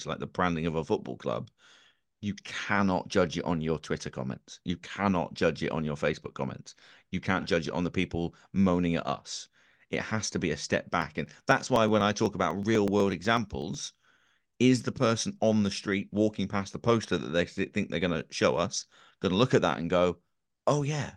like the branding of a football club, you cannot judge it on your Twitter comments. You cannot judge it on your Facebook comments. You can't judge it on the people moaning at us. It has to be a step back. And that's why when I talk about real world examples, is the person on the street walking past the poster that they think they're going to show us going to look at that and go, oh, yeah,